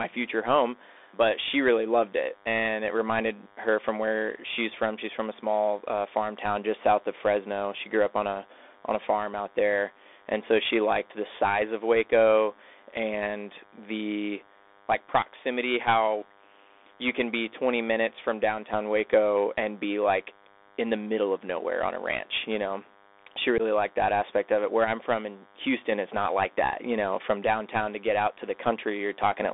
my future home but she really loved it. And it reminded her from where she's from. She's from a small uh, farm town just south of Fresno. She grew up on a on a farm out there, and so she liked the size of Waco and the like proximity. How you can be 20 minutes from downtown Waco and be like in the middle of nowhere on a ranch, you know she really liked that aspect of it. Where I'm from in Houston, it's not like that. You know, from downtown to get out to the country, you're talking at